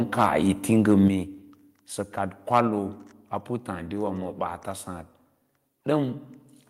kaag yiti nga nga mee sa kad kwaloo a puttaadiwa ma baata saad dəm